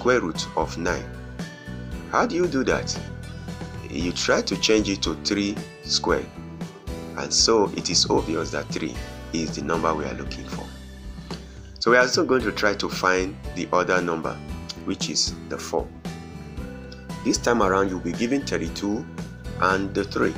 square root of 9 how do you do that you try to change it to 3 square and so it is obvious that 3 is the number we are looking for so we are also going to try to find the other number which is the 4. This time around you'll be given 32 and the 3.